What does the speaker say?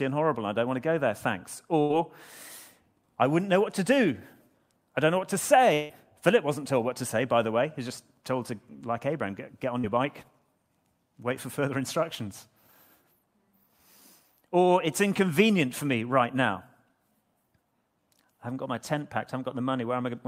and horrible. And I don't want to go there, thanks. Or I wouldn't know what to do. I don't know what to say. Philip wasn't told what to say, by the way. He's just told to, like Abraham, get, get on your bike, wait for further instructions or it's inconvenient for me right now. I haven't got my tent packed, I haven't got the money, where am I, where